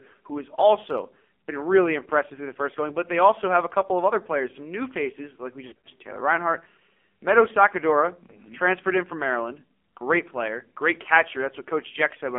who is also been really impressive through the first going. But they also have a couple of other players, some new faces, like we just mentioned, Taylor Reinhardt Meadow Sakadora mm-hmm. transferred in from Maryland. Great player, great catcher. That's what Coach Jex said when